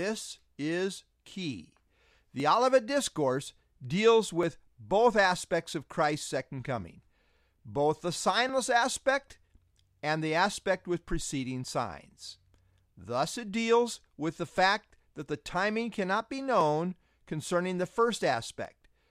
This is key. The Olivet Discourse deals with both aspects of Christ's second coming, both the signless aspect and the aspect with preceding signs. Thus, it deals with the fact that the timing cannot be known concerning the first aspect,